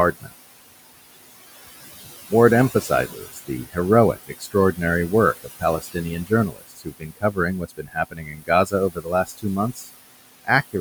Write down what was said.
Ward emphasizes the heroic, extraordinary work of Palestinian journalists who've been covering what's been happening in Gaza over the last two months, accurately